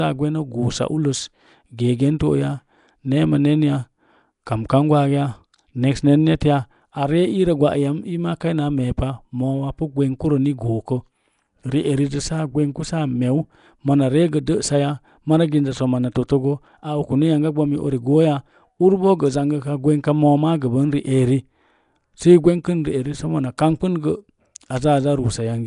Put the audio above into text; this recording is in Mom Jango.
a gwene go̱o̱sa ullos geegən to'ya? Neemə nen ya? Kamkan gwaag ya? Neks nen net ya? A ree irə gwa yam i kaina meepa. mo̱o̱ apu gwenku ro ni gookko ri'erizi sə a gwenku sə a meeu. mona rəə gə desaya? Mara ginza sommaz na totto gə a okunu yanga gbami uri gooya? Urbo gə zangəka gwan rieri sə i gwenkən nieri sommo na kamkpin gə a záá azaa rúús yangiya